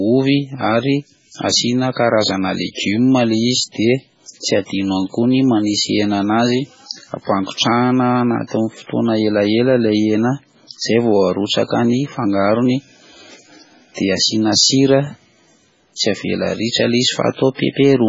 ovy ary asiana karazana legioma le izy de tsy adino ihany ko manisy hena an'azy, ampagotrahana anaty fotoana ela ela ilay hena zay vao arotsaka ny fangarony dia asiana sira tsy avela ritra le izy fa atao bebe